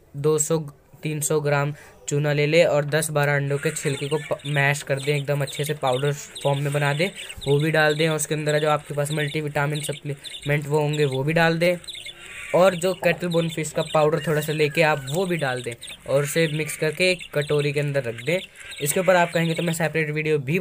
दो सौ तीन सौ ग्राम चूना ले ले और दस बारह अंडों के छिलके को मैश कर दें एकदम अच्छे से पाउडर फॉर्म में बना दें वो भी डाल दें और उसके अंदर जो आपके पास विटामिन सप्लीमेंट वो होंगे वो भी डाल दें और जो कैटल बोन फिश का पाउडर थोड़ा सा लेके आप वो भी डाल दें और उसे मिक्स करके एक कटोरी के अंदर रख दें इसके ऊपर आप कहेंगे तो मैं सेपरेट वीडियो भी